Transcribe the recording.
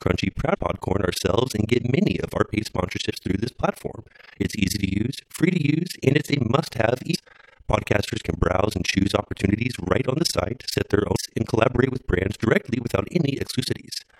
Crunchy proudly Podcorn ourselves and get many of our paid sponsorships through this platform. It's easy to use, free to use, and it's a must have even Podcasters can browse and choose opportunities right on the site, set their own rates, and collaborate with brands directly without any exclusivities.